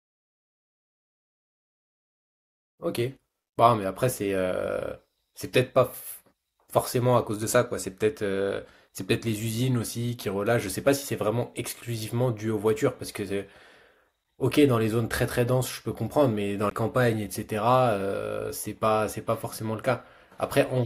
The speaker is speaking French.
Ok. Bon, mais après, c'est euh, c'est peut-être pas f- forcément à cause de ça, quoi. C'est peut-être euh, c'est peut-être les usines aussi qui relâchent. Je sais pas si c'est vraiment exclusivement dû aux voitures, parce que, euh, ok, dans les zones très très denses, je peux comprendre, mais dans les campagnes, etc., euh, c'est pas, c'est pas forcément le cas. Après, en